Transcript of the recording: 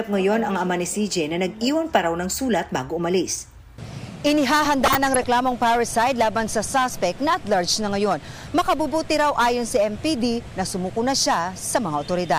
ngayon ang ama ni CJ na nag-iwan pa raw ng sulat bago umalis. Inihahanda ng reklamong parricide laban sa suspect na large na ngayon. Makabubuti raw ayon si MPD na sumuko na siya sa mga otoridad.